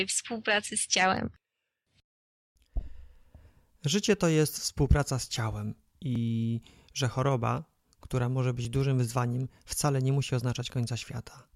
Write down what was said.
współpracy z ciałem życie to jest współpraca z ciałem i że choroba, która może być dużym wyzwaniem, wcale nie musi oznaczać końca świata.